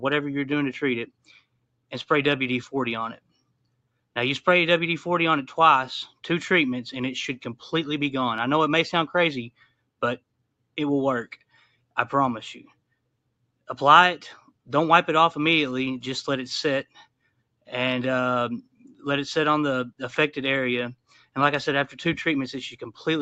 whatever you're doing to treat it and spray WD-40 on it. Now you spray WD-40 on it twice, two treatments, and it should completely be gone. I know it may sound crazy, but it will work. I promise you. Apply it. Don't wipe it off immediately. Just let it sit and um, let it sit on the affected area. And like I said, after two treatments, it should completely